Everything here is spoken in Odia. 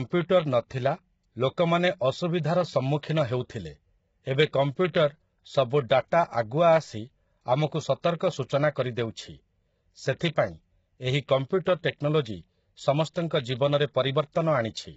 କମ୍ପ୍ୟୁଟର ନଥିଲା ଲୋକ ମାନେ ଅସୁବିଧାରେ ସମ୍ମୁଖୀନ ହେଉଥିଲେ ଏବେ କମ୍ପ୍ୟୁଟର ସବୁ ଡାଟା ଆଗୁଆ ଆସି ଆମକୁ ସତର୍କ ସୂଚନା କରିଦେଉଛି, ସେଥିପାଈଁ ଏହି କମ୍ପ୍ୟୁଟର ଟେକ୍ନୋଲୋଜି ସମସ୍ତଙ୍କ ଜୀବନରେ ପରିବର୍ତ୍ତନ ଆଣିଛି